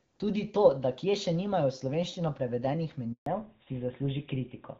Tudi to, da kie še nimajo v slovenščino prevedenih menijev, si zasluži kritiko.